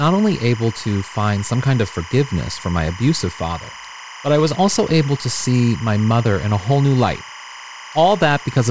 not only able to find some kind of forgiveness for my abusive father, but I was also able to see my mother in a whole new light. All that because